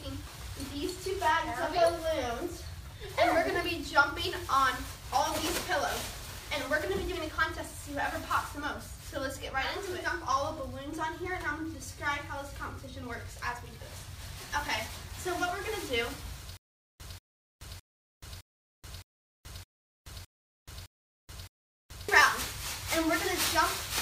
these two bags of balloons, and we're going to be jumping on all these pillows. And we're going to be doing a contest to see whoever pops the most. So let's get right into it. Dump all the balloons on here, and I'm going to describe how this competition works as we do this. Okay, so what we're going to do rounds, and we're going to jump